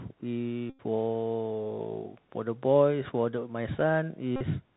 if for the boy for my son is